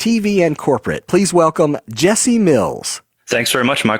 TV, and corporate. Please welcome Jesse Mills. Thanks very much, Michael.